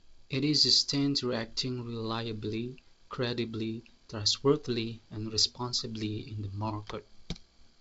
It is sustained through acting reliably, credibly, trustworthily and responsibly in the market.